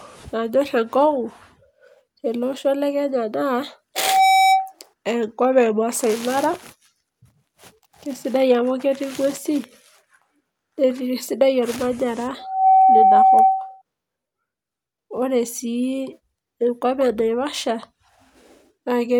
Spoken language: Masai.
naanyor enkong'u tele osho le Kenya naa enkop e Maasai Mara, kesidai amu ketii ing'uesi, netii sidai olmanyara leina kop. Ore sii enkop e Naivasha naa kajo